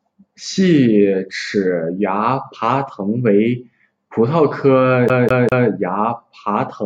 细齿崖爬藤为葡萄科崖爬藤